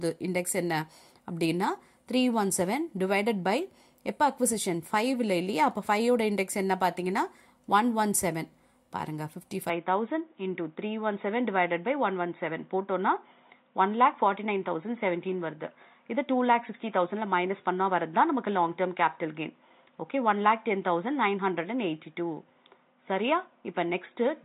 index என்ன அப்படின்னா three one seven divided by எப்போ அக்விசிஷன் ஃபைவ் இல்லை இல்லையா அப்போ ஃபைவோட இண்டெக்ஸ் என்ன பார்த்தீங்கன்னா ஒன் ஒன் செவன் பாருங்கள் fifty five thousand into three one seven divided by one one seven போட்டோன்னா one lakh forty nine thousand seventeen வருது இது டூ லேக் சிக்ஸ்டி தௌசண்டில் மைனஸ் பண்ணால் வரது தான் நமக்கு long term capital gain okay one lakh ten thousand nine hundred and eighty two சரியா இப்போ நெக்ஸ்ட்டு